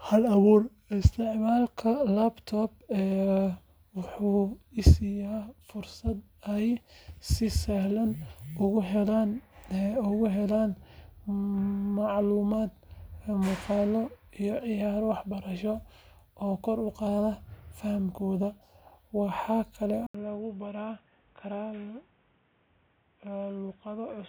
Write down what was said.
hal abuurka. Isticmaalka laptop wuxuu siinayaa fursad ay si sahlan ugu helaan macluumaad, muuqaallo iyo ciyaaro waxbarasho oo kor u qaada fahamkooda. Waxaa kaloo lagu baran karaa luqado